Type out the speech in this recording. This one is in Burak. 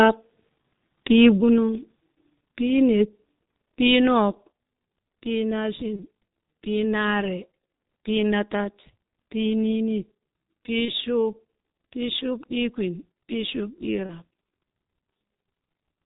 rab, Pii gbunung, Pii ned, Pii noob, Pii naashin, Pii naare, Pii natad, Pii niinid, Pii shuub, Pii shubdiikwin, Pii shubdiirab